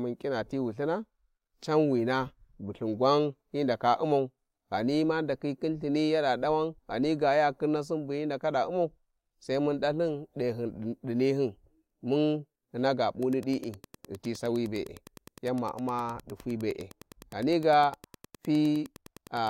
mun kma ti wulthina Can wina bu Ithin gwan hi ndaka u'mau ghani ma ndakhi khin lthini da ghani ga yakhin nasin bu hi ndaka da u'mau sai mun da lthin tehum di ninum mun hyena ga p'uni dii ghi ti sawi be`e yan ma u`ma di fai`i, be`e, ghani ga fyi